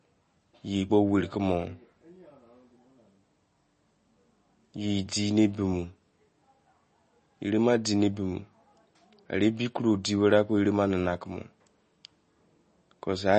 yai kpo were kumor a yei di no bo-mor, arin bi di ere mo nanekumor